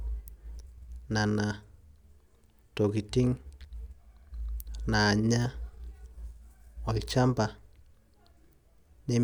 nena tokitin naanya olchamopa.